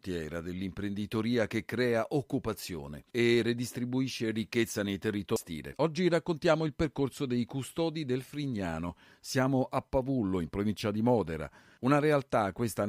frontiera dell'imprenditoria che crea occupazione e redistribuisce ricchezza nei territori investire. Oggi raccontiamo il percorso dei custodi del Frignano. Siamo a Pavullo, in provincia di Modera. Una realtà, questa